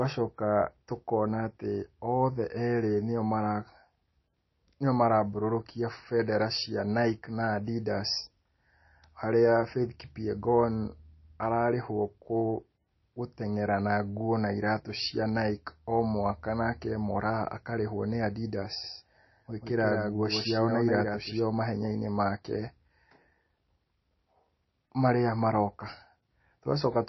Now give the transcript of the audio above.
Tũgacoka tũkona atĩ othe erĩ nĩo marambũrũkia bendera cia Nike na Adidas, harĩa Faith Kipyegon ararĩhwo gũteng'era na nguo na iratũ cia Nike o mwaka. Nake Moraa akarĩhwo nĩ Adidas gwĩkĩra nguo ciao na iratũ ciao mahenya-inĩ make marĩa maroka. Tũgacoka